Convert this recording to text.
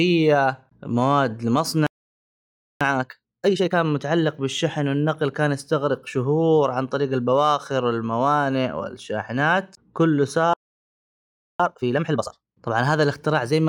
إغاثية مواد لمصنعك أي شيء كان متعلق بالشحن والنقل كان يستغرق شهور عن طريق البواخر والموانئ والشاحنات كله صار في لمح البصر طبعا هذا الاختراع زي ما